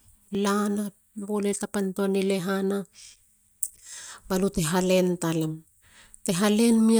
lana. bol e tapantoa welali lehana balu te halen talam. Te halen mia